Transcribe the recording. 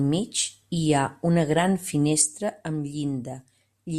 mig, hi ha una gran finestra amb llinda,